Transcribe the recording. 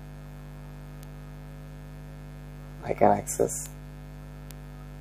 I can access